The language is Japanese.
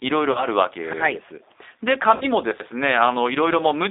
いろいろるわけです。はい、で紙もですねあのいろいろも無地